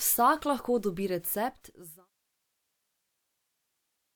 Vsak lahko dobi recept zanj ali ga kupi na črnem trgu.